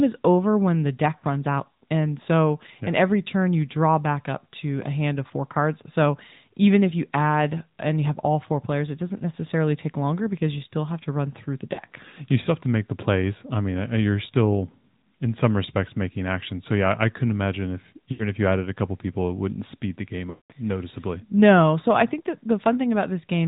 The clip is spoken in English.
is over when the deck runs out and so, in every turn you draw back up to a hand of four cards. So, even if you add and you have all four players, it doesn't necessarily take longer because you still have to run through the deck. You still have to make the plays. I mean, uh, you're still in some respects making action. So yeah, I couldn't imagine if even if you added a couple people, it wouldn't speed the game noticeably. No. So I think that the fun thing about this game,